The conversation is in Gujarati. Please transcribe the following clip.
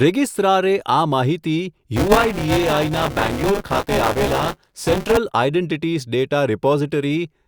રેગીસ્ત્રાર એ આ માહિતી, U I D A I ના બેંગ્લોર ખાતે આવેલા, સેન્ટ્રલ આઇડેન્ટિટીઝ ડેટા રીપોઝીટરી